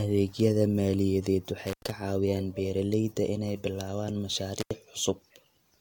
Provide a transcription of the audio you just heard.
Adeegyada maaliyadeed waxay caawiyaan beeralayda inay bilaabaan mashaariic cusub.